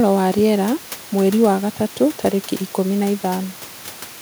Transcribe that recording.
wa rĩera mwerĩ wa gatatu tarĩkĩ ikumi na ithano